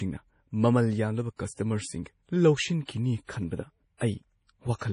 ꯃꯃꯜ ꯌꯥꯝꯂꯕ ꯀꯁꯇꯃꯔꯁꯤꯡ ꯂꯧꯁꯤꯟꯈꯤꯅꯤ ꯈꯟꯕꯗ ꯑꯩ ꯋꯥꯈꯜ